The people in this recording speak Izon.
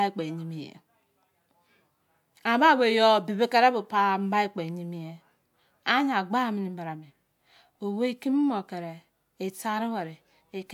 bra kpọ e numughe. Ani ba bo yọ bibi kiri bo paa m bai kpọ e numughe. Ania gba mini bra mẹ owei kimi mo kiri e tari weri e